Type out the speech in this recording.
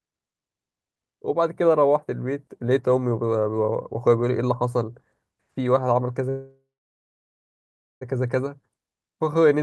وبعد كده روحت البيت لقيت امي وب- واخويا بيقولوا ايه اللي حصل في واحد عمل كذا كذا كذا فاخويا